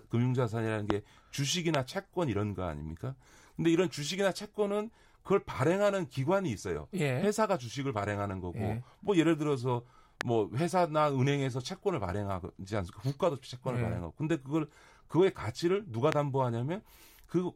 금융자산이라는 게 주식이나 채권 이런 거 아닙니까? 근데 이런 주식이나 채권은 그걸 발행하는 기관이 있어요. 예. 회사가 주식을 발행하는 거고 예. 뭐 예를 들어서 뭐 회사나 은행에서 채권을 발행하지 않습니까? 국가도 채권을 예. 발행하고 근데 그걸 그의 가치를 누가 담보하냐면 그